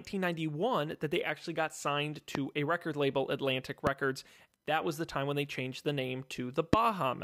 1991 that they actually got signed to a record label, Atlantic Records. That was the time when they changed the name to the Baha